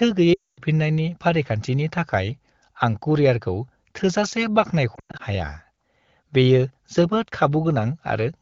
जेथो-गैयै हरफिन्नायनि फारिखान्थिनि थाखाय आं कुरियारखौ थोजासे बाख्नायख'नो हाया; बेयो जोबोद खाबुगोनां आरो